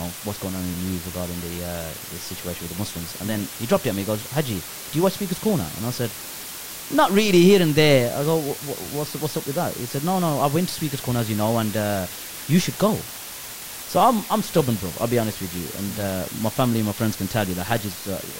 know what's going on in the news regarding the uh, the situation with the Muslims. And then he dropped it at me. He goes, Haji, do you watch Speaker's Corner? And I said, Not really. Here and there. I go, What's what's up with that? He said, No, no. I went to Speaker's Corner as you know, and uh, you should go. So I'm I'm stubborn, bro. I'll be honest with you, and mm. uh, my family and my friends can tell you that like, Hajj is. Uh,